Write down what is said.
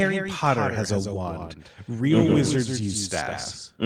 Harry Potter has a wand. Real mm-hmm. wizards use staffs.